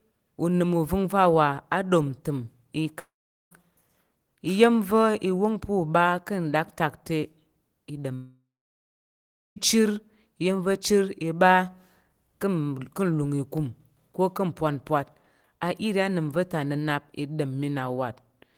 unəm uvəngva̱ wa a ɗom ntəm ikangkang iya̱m va̱ i wong pa̱ ɓa ka̱ nɗaktak te i ɗom chər iyam va̱ chər i ɓa ka̱ ka̱ nlung ikum ko ka̱ mpwat mpwat a iri nəm va̱ ta nna yap i ɗin mi nawat